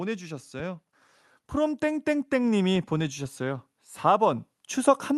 보내주셨어요. 프롬땡땡땡님이 보내주셨어요. 4번 추석 한 달